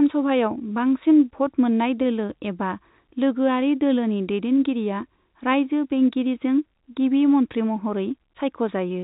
बिधानसभायाव बांसिन भ'ट मोन्नाय दोलो एबा लोगोआरि दोलोनि दैदेनगिरिआ राइजो बेंगिरिजों गिबि मन्थ्रि महरै सायखजायो।